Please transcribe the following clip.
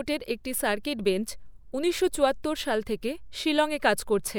একটি circuit bench ঊনিশশো চুয়াত্তর সাল থেকে শিলংয়ে কাজ করছে।